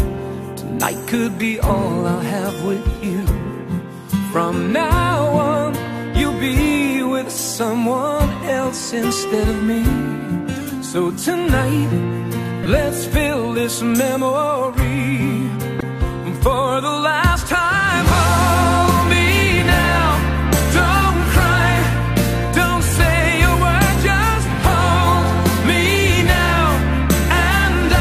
Tonight could be all I'll have with you From now on You'll be with someone else instead of me So tonight Let's fill this memory For the last time